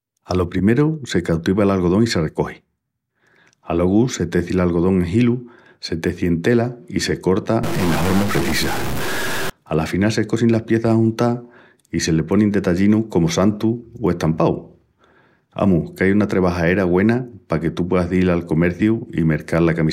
Alo primeru se cautiva l'algodón i se recogi. Aluegu, se teci l'algodón en hilus, se teci en tela i se corta enas hormas precisas. Afinal, se cosin las pieças ajuntás i se le ponin detallinus como santus o estampaus. Amus qu'ai una trebajera güena paque tú pueas dil al comerciu i mercal la